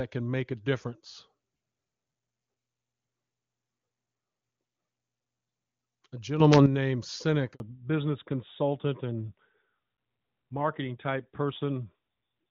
that can make a difference. A gentleman named Sinek, a business consultant and marketing type person,